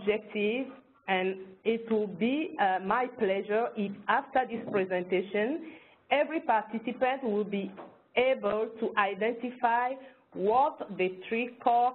objectives and it will be uh, my pleasure if after this presentation, every participant will be able to identify what the three core